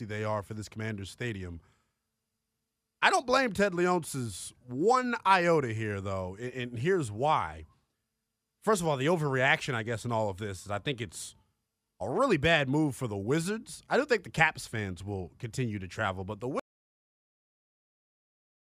they are for this commander's stadium I don't blame Ted Leonsis one iota here, though, and here's why. First of all, the overreaction, I guess, in all of this is I think it's a really bad move for the Wizards. I don't think the Caps fans will continue to travel, but the